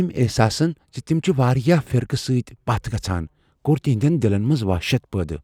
احساسن زِ تِم چھِ وارِیاہ فرقہٕ سۭتۍ پتھ گژھان كو٘ر تِہندین دِلن منز وحشت پٲدٕ ۔